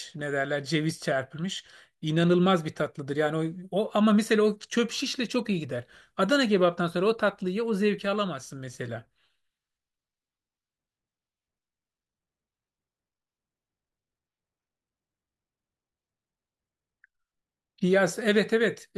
ne derler? Ceviz çarpılmış. İnanılmaz bir tatlıdır. Yani o, o ama mesela o çöp şişle çok iyi gider. Adana kebaptan sonra o tatlıyı o zevki alamazsın mesela. Piyaz evet evet